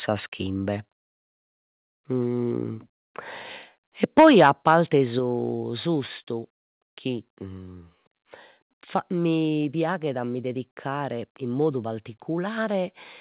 sas chimbe e poi a parte s''ustu chi mi piaghet a mi dedicare in modu particulare